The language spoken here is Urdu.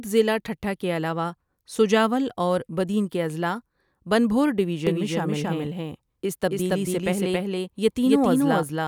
ضلع ٹھٹھہ کے علاوہ، سجاول اور بدین کے اضلاع بنبھور ڈویژن میں شامل ہیں اس تبدیلی سے پہلے، یہ تینوں اضلاع